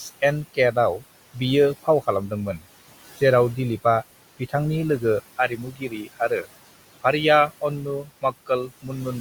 and केट' आव बियो फाव खालामदोंमोन, जेराव दिलीपआ बिथांनि लोगो-आरिमुगिरि आरो भार्या अन्नु मक्कल मुन्नुनि